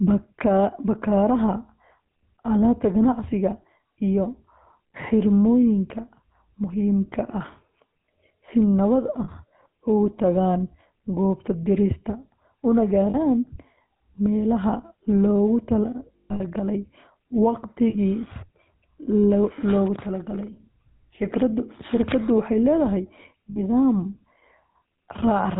baakadaha, alaabta ganacsiga, iyo xirmooyinka muhiimka ah ay si nabad ah uga tagaan goobta dirista una gaaraan meelaha loogu talagalay waqtigii loogu talagalay; shirkaddu waxay leedahay nidaam raacraaca